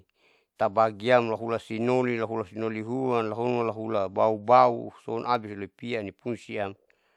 tabagiam lahula sinoli lahula sinolihuan, lahoma lahula baubau son abis loipia nipungsi am